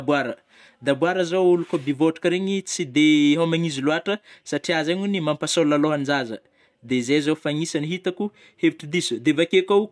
daboara- daboara zao ôlo koa be vôtraka regny tsy de hômagna azy lôhatra satria zegny mampasôla lôhanjaza. De zao zay fa agnisany hitako hevitry diso de vakeo ko